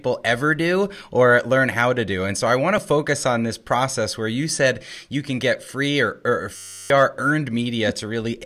people ever do or learn how to do. And so I want to focus on this process where you said you can get free or, or free PR earned media to really